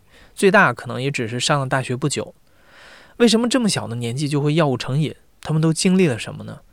最大可能也只是上了大学不久。为什么这么小的年纪就会药物成瘾？他们都经历了什么呢？